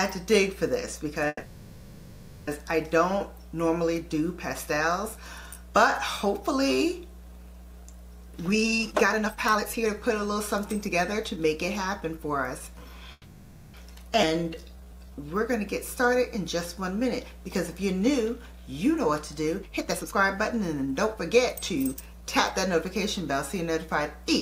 to dig for this because I don't normally do pastels, but hopefully we got enough palettes here to put a little something together to make it happen for us. And we're going to get started in just one minute because if you're new, you know what to do. Hit that subscribe button and don't forget to tap that notification bell so you're notified